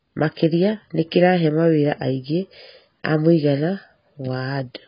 Makĩria nĩ kĩrahe mawĩra aingĩ a mũigana wa andũ.